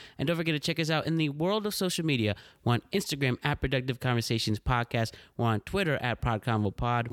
And don't forget to check us out in the world of social media. We're on Instagram at Productive Conversations Podcast. We're on Twitter at ProdConvoPod.